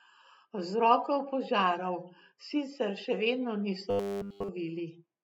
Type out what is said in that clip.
Vzrokov požarov sicer še vedno niso ugotovili.